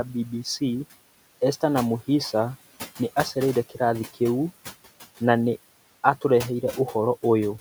BBC Esther Namuhisa nĩ acereĩre kĩrathi kĩu na nĩ atũreheire ũhoro ũyũ: